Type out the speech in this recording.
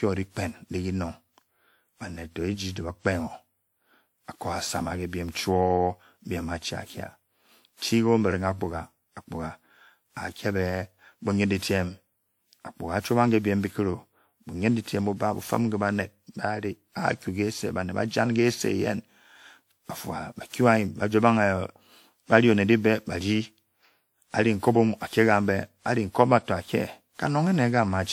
dikpen ndi-dinong baned ke ejii-to bakpen. o ba'ko asanaà ke bien chuo ubi amouchie kia chi ke omiring akpuga. akpuga allibe bunyndidym akpuga a'chubang ké bien bikire-o banyedidym bu ba bufum ke baned akem hesi baned ba'jan kese eyun aju'a aku aúyi amua-chi.